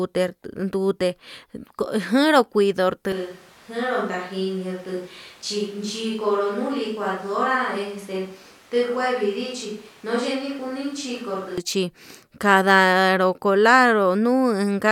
nduter ndute njo kuanru kindorto, januu ndajirni tuu xhi xhikonru nulii kua dora este nduu kue vidii nuu ye nini xhiko nduchi kaduu lokolaru nuu, inka